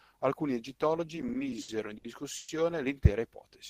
alcuni egittologi misero in discussione l'intera ipotesi.